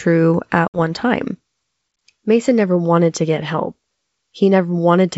true at one time. Mason never wanted to get help. He never wanted to